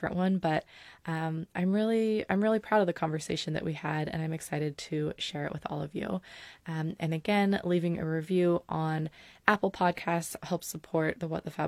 one, but um, I'm really I'm really proud of the conversation that we had, and I'm excited to share it with all of you. Um, and again, leaving a review on Apple Podcasts helps support the What the Fab